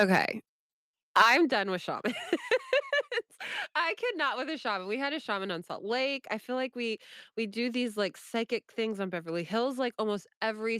Okay, I'm done with shaman. I cannot with a shaman. We had a shaman on Salt Lake. I feel like we we do these like psychic things on Beverly Hills like almost every